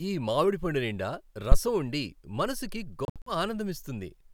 ఈ మామిడిపండు నిండా రసం ఉండి మనసుకి గొప్ప ఆనందమిస్తుంది.